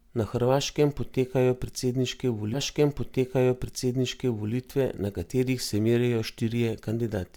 Na Hrvaškem potekajo predsedniške volitve, na katerih se merijo štirje kandidati.